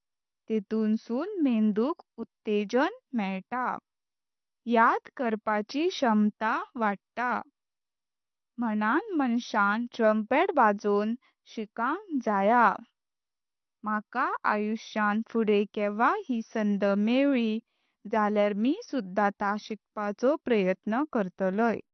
तेतूं सुं मेन्दुक उत्तेजन मेळता, याद करपाची क्षमता वाढता, म्य्हून माणसां ट्रम्पेट वाजवोक शिकांक जाये। माका आयुष्यांत फुडे केवा ह्यी सांड मेवली जाल्यार मी सुध्दा ता शिकपाचो प्रयत्न करतालॉय।